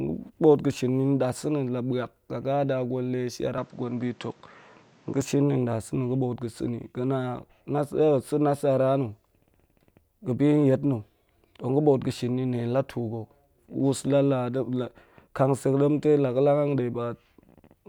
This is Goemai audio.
ga̱ bo̱o̱t fa̱ shim ni ɗa̱s na̱ la buak la ga̱ hada gwen le sharap, gwen bi tuk, ga̱ shin ni ɗa̱s sa̱ na̱ ga̱ bo̱o̱t pa̱ sa̱ na̱. Ga̱ na̱ sa̱ nasara na̱, ga̱ bi nyet na̱ tong ga̱ bo̱o̱t pa̱hsim ni nen la tu ga̱, wus la-la, kang sek, demtai la ga̱ lang hande